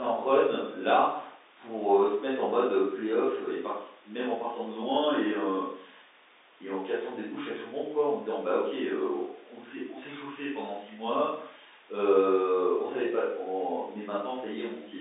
un run là pour se mettre en mode playoff, et même en partant de loin et, en cassant des bouches à tout le monde, quoi, en disant bah ok, on s'est chauffé pendant six mois, on savait pas, mais maintenant ça y est, on s'y est